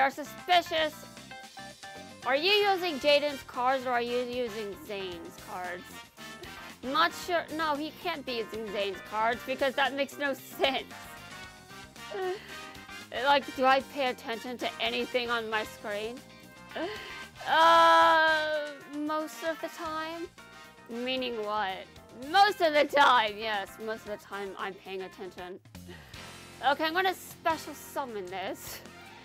suspicious. Are you using Jaden's cards or are you using Zane's cards? Not sure. No, he can't be using Zane's cards because that makes no sense. like, do I pay attention to anything on my screen? Uh, most of the time? Meaning what? Most of the time, yes. Most of the time I'm paying attention. Okay, I'm gonna special summon this.